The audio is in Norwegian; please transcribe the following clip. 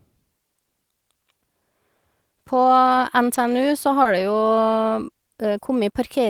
På NTNU så har det jo kommet